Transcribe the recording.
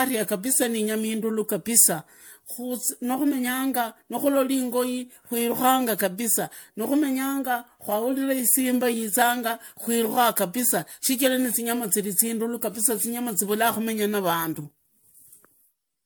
kabisa niingama indulu kabisa, nakunyanga nukuloli ingoi kwirakanga kabisa, nakumenya kwahurira isimba yizaanga kwirukaanga kabisa, shichira nizinyama ziri zindulu kabisa, zinyama zivulaa kumenya na randu.